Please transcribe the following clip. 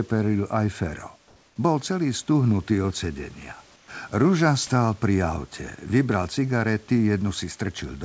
vyteperil aj Fero. Bol celý stuhnutý od sedenia. Rúža stál pri aute, vybral cigarety, jednu si strčil